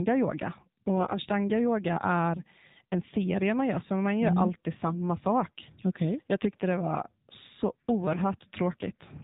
yoga. Och ashtanga yoga är en serie man gör, så man gör mm. alltid samma sak. Okay. Jag tyckte det var så oerhört tråkigt.